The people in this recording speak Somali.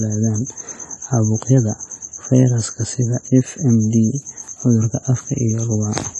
nuglaadaan caabuqyada fayraska sida FMD (Cudurka Afka iyo Lugaha).